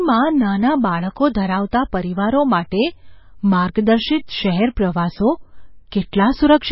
દિલ્હીમાં નાના બાળકો ધરાવતા પરિવારો માટે માર્ગદર્શિત શહેર પ્રવાસો કેટલા સુરક્ષિત